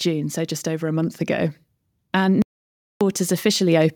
June, so just over a month ago. And court has officially